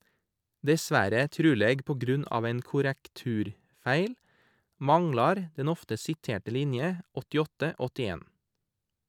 Dessverre, truleg pga. ein korrekturfeil, manglar den ofte siterte linje 8881.